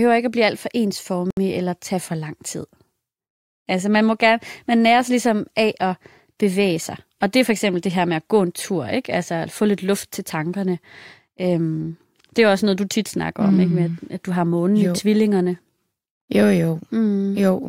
behøver ikke at blive alt for ensformige eller tage for lang tid. Altså, man må gerne, man næres ligesom af at bevæge sig. Og det er for eksempel det her med at gå en tur, ikke? Altså, at få lidt luft til tankerne. Øhm, det er jo også noget, du tit snakker om, mm. ikke? Med, at, mm. at du har månen jo. i tvillingerne. Jo, jo. Mm. Jo,